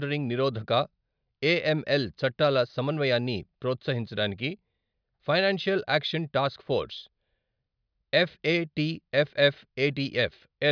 నిరోధక, ఏఎంఎల్ చట్టాల సమన్వయాన్ని ప్రోత్సహించడానికి ఫైనాన్షియల్ యాక్షన్ టాస్క్ ఫోర్స్, ఎఫ్ఏటిఎఫ్ఎఫ్ఏటిఎఫ్,